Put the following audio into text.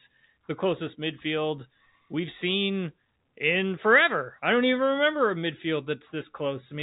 the closest midfield we've seen in forever. I don't even remember a midfield that's this close. I mean,